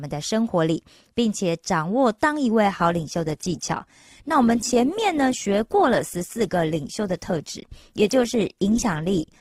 们的生活里，并且掌握当一位好领袖的技巧。那我们前面呢学过了十四个领袖的特质，也就是影响力、